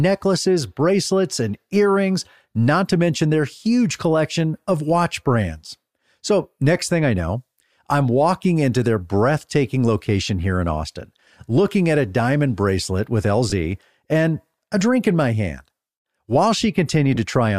necklaces, bracelets, and earrings, not to mention their huge collection of watch brands. So, next thing I know, I'm walking into their breathtaking location here in Austin, looking at a diamond bracelet with LZ and a drink in my hand. While she continued to try